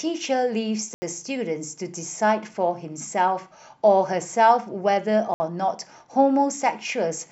teacher leaves the students to decide for himself or herself whether or not homosexuals